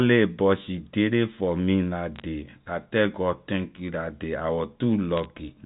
but she did it for me la day I tell god thank you la day I wor too lucky.